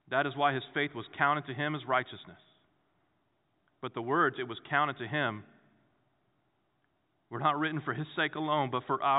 That is why his faith was counted to him as righteousness. But the words, it was counted to him, were not written for his sake alone, but for ours